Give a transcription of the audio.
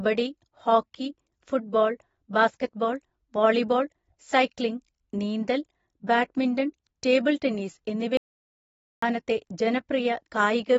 kabaddi, hockey, football, basketball, volleyball, cycling, നീന്തൽ, badminton, table tennis എന്നിവയാണ് സംസ്ഥാനത്തെ ജനപ്രിയ കായിക